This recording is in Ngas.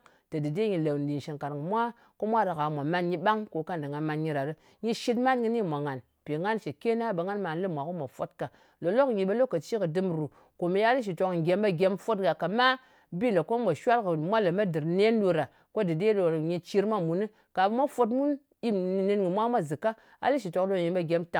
Tè dɨde nyɨ lè nɗin shɨngnkarng kɨ mwa, ko mwa ɗak-a ɓe mwa man nyɨ ɓang, kò kanda nga man nyɨ ɗa ɗɨ. Nyɨ shit man kɨni mwà ngàn. Mpì ngan shɨkena, ɓe ngan ɓà lɨ mwà ko mwa fwot ka. Lōlok nyi ɓe lokaci kɨ dɨm rù, komeye ya lɨ shitok ngem, ɓe gyem fwot gha ka ma. Bi lè ko mu pò shwal kɨ wa lèmemt dɨr nen ɗo ɗa. Ko dɨde ɗò nyɨ cir mwa mùn. Ka ɓe mwa fwot mun nɨn kɨ mwa mwā zɨka. A lɨ shɨktok ɗi nyi ɓe gyem